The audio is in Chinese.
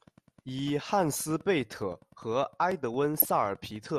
以汉斯·贝特和埃德温·萨尔皮特